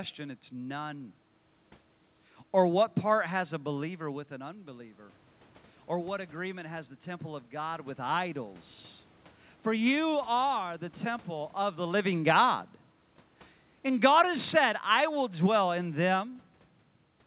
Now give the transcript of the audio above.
question, it's none. Or what part has a believer with an unbeliever? Or what agreement has the temple of God with idols? For you are the temple of the living God. And God has said, I will dwell in them,